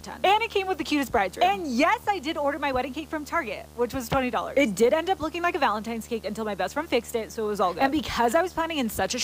ton. And it came with the cutest bride's room. And yes, yes, I did order my wedding cake from Target, which was $20. It did end up looking like a Valentine's cake until my best friend fixed it, so it was all good. And because I was planning in such a